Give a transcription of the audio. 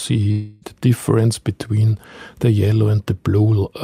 see here, the difference between the yellow and the blue